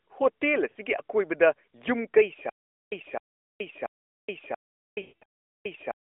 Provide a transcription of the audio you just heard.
hotel ꯑꯁꯤꯒꯤ ꯑꯀꯣꯏꯕꯗ ꯌꯨꯝ-ꯀꯩ ꯁꯥꯕꯒꯤ